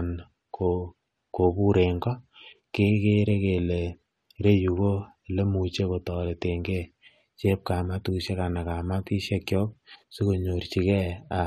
kobur en koo kekere kelee ireyu ko elemuche kotoreteng'e chepkamatushek anan kamatishekyok asikonyorchike